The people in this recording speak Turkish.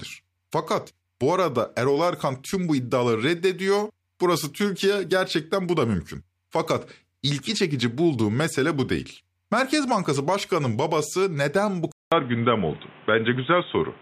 Fakat bu arada Erol Erkan tüm bu iddiaları reddediyor. Burası Türkiye gerçekten bu da mümkün. Fakat ilgi çekici bulduğum mesele bu değil. Merkez Bankası Başkanı'nın babası neden bu kadar gündem oldu? Bence güzel soru.